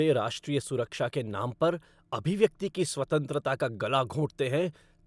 वे राष्ट्रीय सुरक्षा के नाम पर अभिव्यक्ति की स्वतंत्रता का गला घोंटते हैं